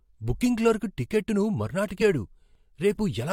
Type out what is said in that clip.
Booking clerk టికెట్టును మర్నాటికి మర్చిపోయాడు. రేపు ఎలా